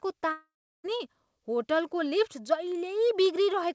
पनि होटलको लिफ्ट जहिल्यै बिग्रिरहेकै